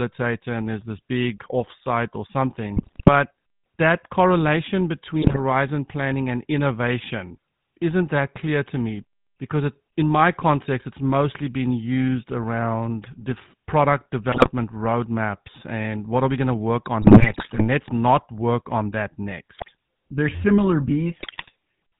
facilitator, and there's this big offsite or something. But that correlation between horizon planning and innovation isn't that clear to me because it, in my context, it's mostly been used around def- product development roadmaps and what are we going to work on next, and let's not work on that next. They're similar beasts